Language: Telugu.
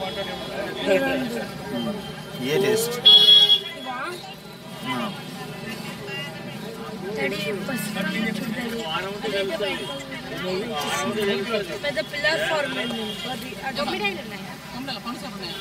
ఏ టేస్ట్ పెద్ద పిల్లర్ ఫార్మ్ లేదు